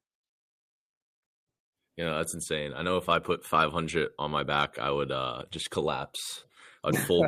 you know that's insane i know if i put 500 on my back i would uh just collapse i'd fold